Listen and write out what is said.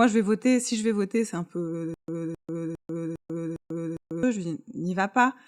je vais voter. Si je vais voter, c'est un peu euh, Je lui dis, n'y va pas.